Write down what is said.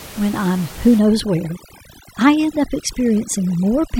when I'm who knows where. I end up experiencing more